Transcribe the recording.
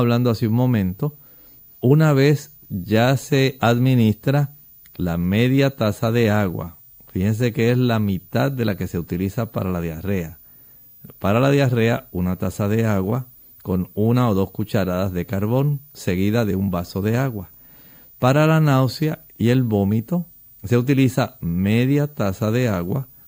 hablando hace un momento, una vez ya se administra la media taza de agua Fíjense que es la mitad de la que se utiliza para la diarrea. Para la diarrea, una taza de agua con una o dos cucharadas de carbón seguida de un vaso de agua. Para la náusea y el vómito, se utiliza media taza de agua